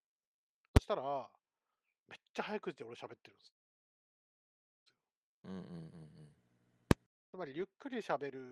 そしたら、めっちゃ早口で俺喋ってるんですよ。うんうんうんうん。つまり、ゆっくり喋る